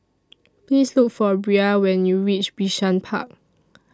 Please Look For Bria when YOU REACH Bishan Park